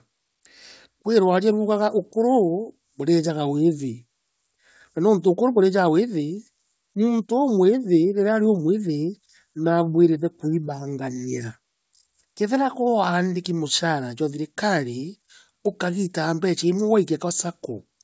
Kwi rwaria ruugaga ukuru, buriijaga wiithi, na nuntu ukuru buriijaa withi, muuntu umwithi riria ari u mwithi, naabuirite kuibangania. Keethira koaandiki mushara jwa thirikari, ukagiitaa mbecha imwe ugaikia kwa saccoo,